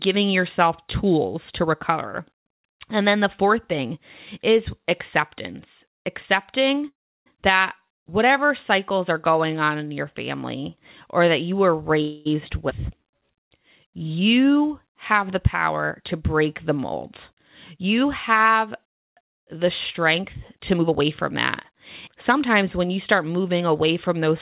giving yourself tools to recover and then the fourth thing is acceptance, accepting that whatever cycles are going on in your family or that you were raised with, you have the power to break the mold. You have the strength to move away from that. Sometimes when you start moving away from those